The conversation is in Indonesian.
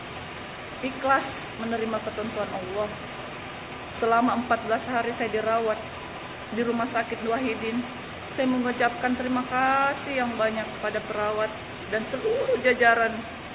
ikhlas menerima ketentuan Allah. Selama 14 hari saya dirawat di Rumah Sakit Wahidin saya mengucapkan terima kasih yang banyak kepada perawat dan seluruh jajaran